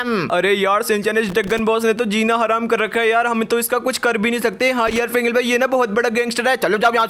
हम अरे यार सिंचन इस डगन बॉस ने तो जीना हराम कर रखा है यार हम तो इसका कुछ कर भी नहीं सकते हाँ यार फिंगल भाई ये ना बहुत बड़ा गैंगस्टर है चलो जाओ यहाँ